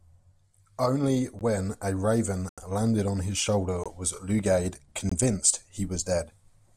Only when a raven landed on his shoulder was Lugaid convinced he was dead.